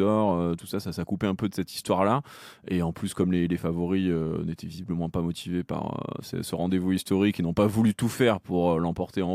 Poulidor, tout ça, ça, ça coupé un peu de cette histoire-là. Et en plus, comme les, favoris n'étaient visiblement pas motivés par ce rendez-vous historique et n'ont pas voulu tout faire pour l'emporter en